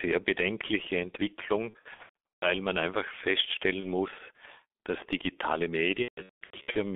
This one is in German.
sehr bedenkliche Entwicklung, weil man einfach feststellen muss, dass digitale Medien, also Bildschirmmedien